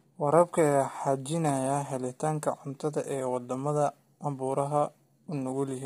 Waraabka ayaa xaqiijiya helitaanka cunto ee wadamada abaaruhu u nugul